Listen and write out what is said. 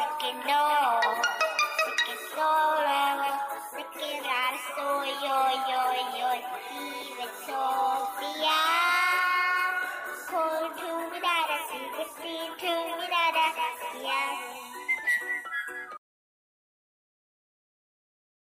second door, second solo, second raro soy yo, yo, yo, vive Sofía. Cold to me that I see the to